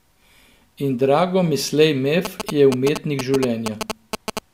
In Drago Mislej Mef je umetnik življenja.